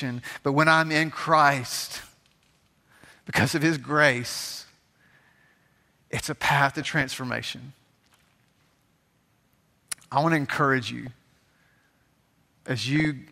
But when I'm in Christ, because of His grace, it's a path to transformation. I want to encourage you as you